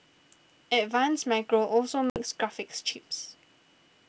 advanced Micro also makes graphics chips